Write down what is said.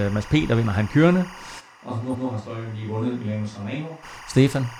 Mads P., der vinder han kørende, og nu har Støjven lige vundet Milano Sanremo. Stefan,